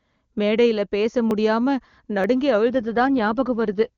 மேடையில பேச முடியாம நடுங்கி அழுதது தான் ஞாபகம் வருது.